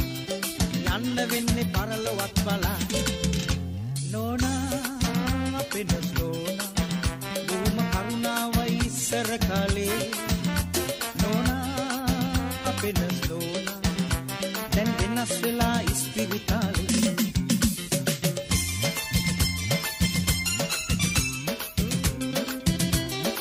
යන්න වෙන්නේ පරලොවත් බලා නෝනා අපේ නස්ලෝනා බොහොම කරුණාවයි ඉස්සර කාලේ පෙන දෝන දැන් වෙනස් වෙලා ඉස්පිරිතාල